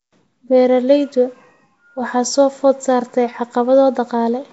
Beeralayda waxaa soo food saartay caqabado dhaqaale.